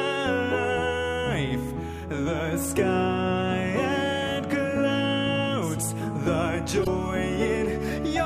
life. The sky and clouds, the joy in